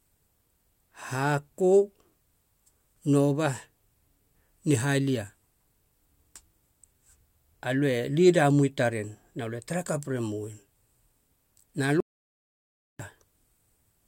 haku, nova, ni halia. Alo e lida moq i taren na lo e tara kap ra moen na lo